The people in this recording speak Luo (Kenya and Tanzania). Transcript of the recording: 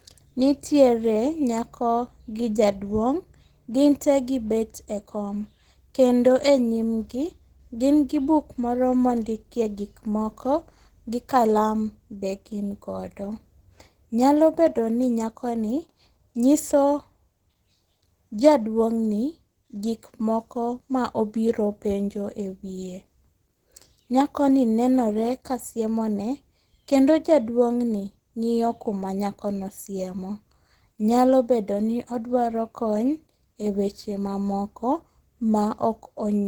Nitiere nyako gi jaduong'. Gin te gibed e kom, kendo e nyimgi gin gi buk moro mondikie gikmoko gi kalam be gin godo. Nyalo bedoni nyakoni nyiso jaduong'ni gikmoko maobiro penjo e wie. Nyakoni nenore ka siemone kendo jaduong'ni ng'iyo kuma nyakono siemo. Nyalo bedoni odwaro kony e weche mamoko maok